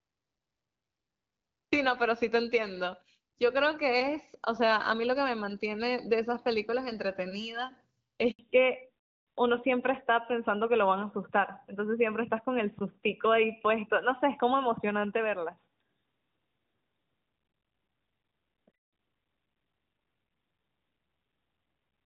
Sí, no, pero sí te entiendo. Yo creo que es, o sea, a mí lo que me mantiene de esas películas entretenidas es que uno siempre está pensando que lo van a asustar. Entonces siempre estás con el sustico ahí puesto. No sé, es como emocionante verlas.